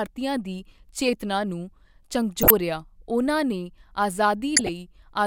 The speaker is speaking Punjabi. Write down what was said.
ਭਾਰਤੀਆਂ ਦੀ ਚੇਤਨਾ ਨੂੰ ਝਕਝੋਰਿਆ, ਉਨ੍ਹਾਂ ਨੇ ਆਜ਼ਾਦੀ ਲਈ